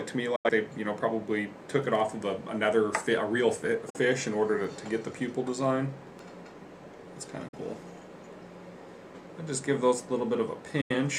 to me like they you know probably took it off of a, another fi a real fi fish in order to, to get the pupil design. It's kind of cool. I just give those a little bit of a pinch.